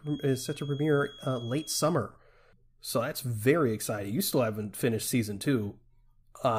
is set to premiere uh, late summer, so that's very exciting. You still haven't finished season two.